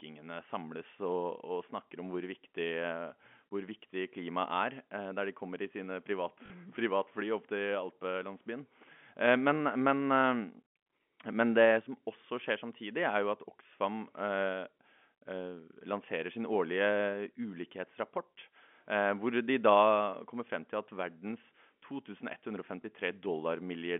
rikingene samles og, og snakker om hvor viktig, hvor viktig klimaet er. Eh, der de kommer i sine privat, privatfly opp til alpelandsbyen. Eh, men, men, eh, men, det som også skjer samtidig, er jo at Oxfam eh, eh, lanserer sin årlige ulikhetsrapport. hvor de da kommer frem til at verdens 2153